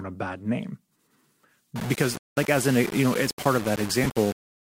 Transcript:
a bad name? Because, like, as an, you know, as part of that example,